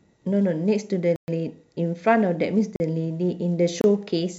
no no next to the lad~ in front of that means the lady in the showcase